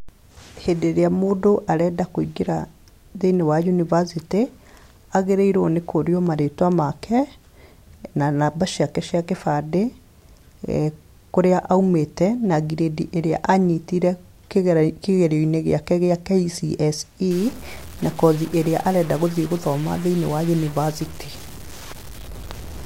Hĩndĩ ĩrĩa mũndũ arenda kũingĩra thĩinĩ wa yunibacĩtĩ, agĩrĩirwo nĩ kũũrio marĩtwa make, na namba ciake cia kĩbandĩ, kũrĩa aumĩte na grade ĩrĩa a nyitire kĩgerio-inĩ gĩake gĩa KCSE, na kothi ĩrĩa arenda gũthiĩ gũthoma thĩinĩ wa university.